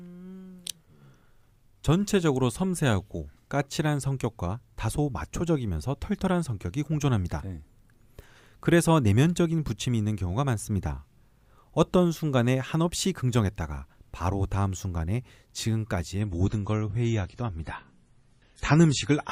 음. 전체적으로 섬세하고 까칠한 성격과 다소 마초적이면서 털털한 성격이 공존합니다. 네. 그래서 내면적인 부침이 있는 경우가 많습니다. 어떤 순간에 한없이 긍정했다가 바로 다음 순간에 지금까지의 모든 걸 회의하기도 합니다. 단 음식을